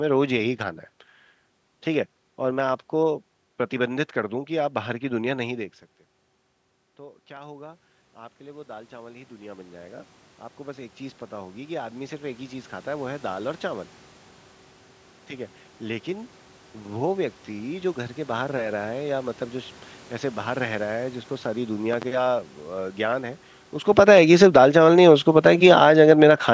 रोज यही खाना है ठीक है और मैं आपको प्रतिबंधित कर दूं कि आप बाहर की दुनिया नहीं देख सकते तो क्या होगा आपके लिए वो दाल चावल ही दुनिया बन जाएगा आपको बस एक चीज पता होगी कि आदमी सिर्फ एक ही चीज खाता है वो है दाल और चावल ठीक है लेकिन वो व्यक्ति जो घर के बाहर रह रहा है या मतलब जो श- ऐसे बाहर रह रहा है जिसको सारी दुनिया का अ, ज्ञान है उसको पता है कि सिर्फ दाल चावल नहीं है उसको पता है कि आज अगर मेरा